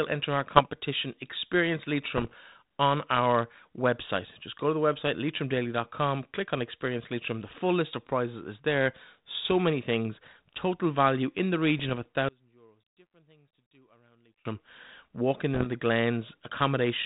enter our competition Experience Leitrim on our website. Just go to the website leitrimdaily.com, click on Experience Leitrim. The full list of prizes is there. So many things. Total value in the region of a thousand euros. Different things to do around Leitrim. Walking in the glens, accommodation,